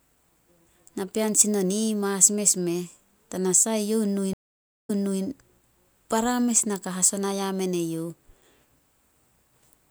napean tsinon i ih mas mes meh. Tanasah, eyouh nu in para mes naka hasona ya men eyouh.